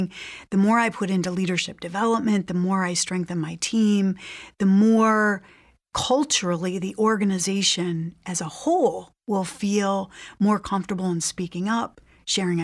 the more I put into leadership development, the more I strengthen my team, the more culturally the organization as a whole will feel more comfortable in speaking up, sharing